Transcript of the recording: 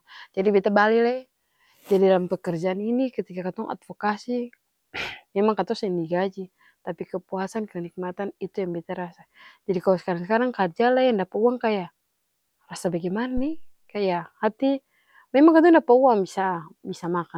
Jadi beta bale lai, jadi dalam pekerjaan ini ketika katong advokasi, memang katong seng digaji tapi kepuasan, kenikmatan itu yang beta rasa, jadi kalu skarang-skarang karja lai yang dapa uang kaya, rasa bagimanae, kaya hati? Memang katong dapa uang bisa-bisa makang